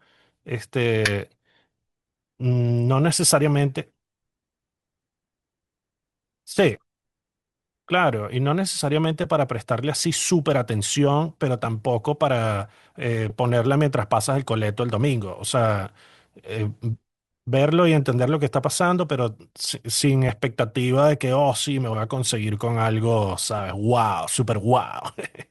este, mm, no necesariamente. Sí, Claro, y no necesariamente para prestarle así súper atención, pero tampoco para eh, ponerla mientras pasas el coleto el domingo. O sea, eh, verlo y entender lo que está pasando, pero si- sin expectativa de que, oh, sí, me voy a conseguir con algo, ¿sabes? ¡Wow! ¡Súper wow!